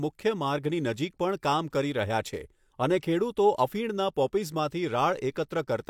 મુખ્ય માર્ગની નજીક પણ કામ કરી રહ્યા છે અને ખેડૂતો અફીણના પોપિઝમાંથી રાળ એકત્ર કરતા